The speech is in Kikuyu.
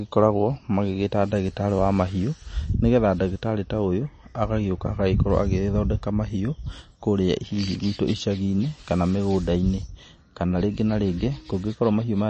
magĩkoragwo magĩgĩĩta ndagĩtarĩ wa mahiũ, nĩ getha ndagĩtarĩ ta ũyũ agagĩũka agagĩkorwo agĩgĩthondeka mahiũ, kũũrĩa hihi gwitũ icagi-inĩ, kana mĩgũnda-inĩ. Kana rĩngĩ na rĩngĩ kũngĩkorwo mahiũ maya